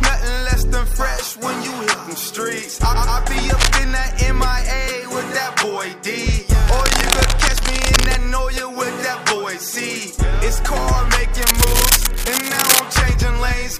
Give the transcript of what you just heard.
nothing less something fresh when you hit them streets. I, I be up in that MIA with that boy D. Or you could catch me in that Noya with that boy C. It's car making moves, and now I'm changing lanes,